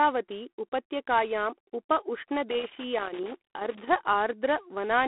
इन्द्रावती उपत्यकायाम् उप उष्णदेशीयानि अर्ध आर्द्र वनानि